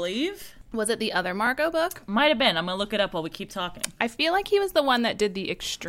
believe. Was it the other Marco book? Might have been. I'm gonna look it up while we keep talking. I feel like he was the one that did the extreme,